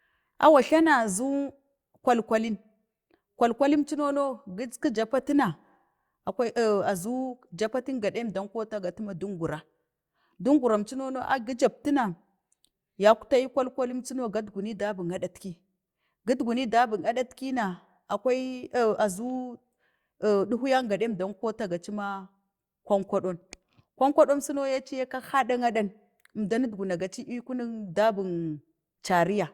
awa glana zuu, kwalkwali, kwalkwalim cuno no gəeku japat na, akwai, a zu, japaten gadi man əmdan kotagatu man dungura, dunjuram cuno ne gijaptuna, yaltayi kwal kwalun cino gadgum dabina aɗatki, gədgum dabing aɗatki na, akwai, co azuu, duhwu yan gaɗi əmdan kota ga ci ma, konkodon, konkodon, konkodom suno yee, kang haɗang aɗang, əmɗanet gunagaci akunk, dabun, eariya,